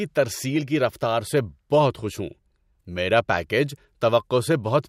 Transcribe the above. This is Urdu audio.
ترسیل کی رفتار سے بہت خوش ہوں۔ میرا پیکیج توقع سے بہت